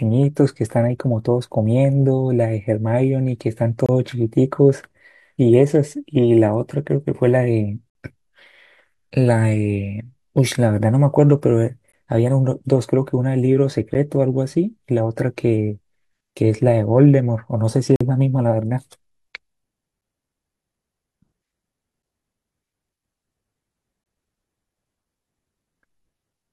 pequeñitos, que están ahí como todos comiendo, la de Hermione, que están todos chiquiticos, y esas, y la otra creo que fue la de, la de, uy, la verdad no me acuerdo, pero eh, habían uno- dos, creo que una del libro secreto o algo así, y la otra que, que es la de Voldemort, o no sé si es la misma, la verdad.